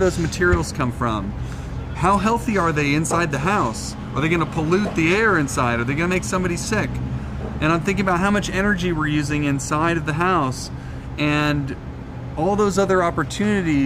those materials come from? How healthy are they inside the house? Are they going to pollute the air inside? Are they going to make somebody sick? And I'm thinking about how much energy we're using inside of the house and all those other opportunities